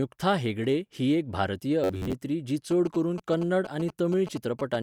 सम्युक्था हेगडे ही एक भारतीय अभिनेत्री जी चड करून कन्नड आनी तमीळ चित्रपटांनी